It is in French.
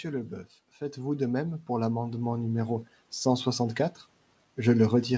Leboeuf, faites-vous de même pour l’amendement numéro cent soixante-quatre ? Je le retire